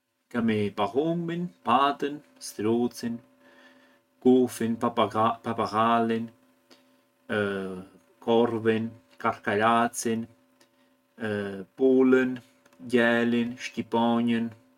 Kemi pallumbin, patën, strucin, gufin, papaghalin, korvin, karkaracin, pulën, gjelin, shqiponjën,